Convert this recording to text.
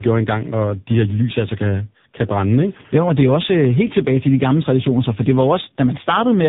gjorde engang, og de her lys altså kan, kan brænde. Ikke? Jo, og det er jo også øh, helt tilbage til de gamle traditioner, for det var også, da man startede med at